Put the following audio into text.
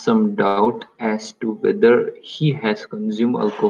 some doubt as to whether he had consumed alcohol.